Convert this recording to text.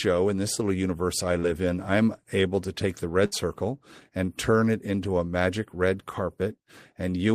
show, in this little universe I live in, I'm able to take the red circle and turn it into a magic red carpet and you